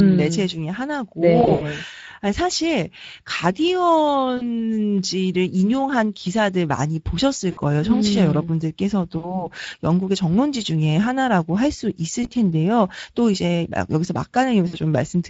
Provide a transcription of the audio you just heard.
음. 매체 중에 하나고 네. 사실 가디언지를 인용한 기사들 많이 보셨을 거예요. 청취자 음. 여러분들께서도 영국의 정론지 중에 하나라고 할 수 있을 텐데요. 또 이제 여기서 막간을 이용해서 좀